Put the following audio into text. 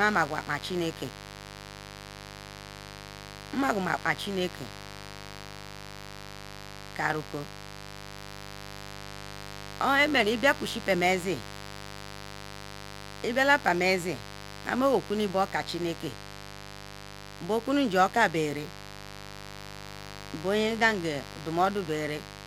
mmagu akpa ke chineke karokwu ohan meru ibiala kpal maze i han moyekunu bo aka chineke nu bokum akpal berera nben ndomo